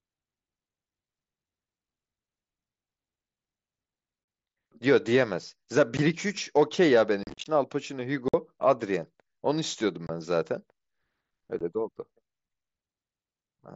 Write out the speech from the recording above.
Diyor diyemez. Zaten 1-2-3 okey ya benim için. Al Pacino, Hugo, Adrien. Onu istiyordum ben zaten. Öyle de oldu.